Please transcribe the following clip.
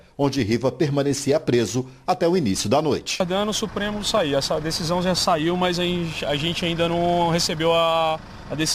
onde Riva permanecia preso até o início da noite. Dando o Supremo sair, essa decisão já saiu, mas a gente ainda não recebeu a, a